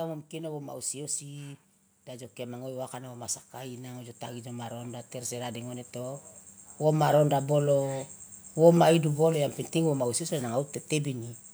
womikino woma usi osi de aje okia mangoe wakana woma sakai nango jo tagi jo maronda tersera de ngone to woma ronda bolo woma idu bolo yang penting woma usi osi de nanga utu itetebini